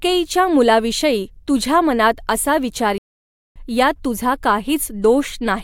कैकेयीच्या मुलाविषयी तुझ्या मनात असा विचार यात तुझा काहीच दोष